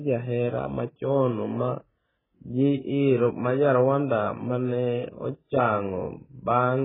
jahera machon ma ja Rwanda mane ochango bang'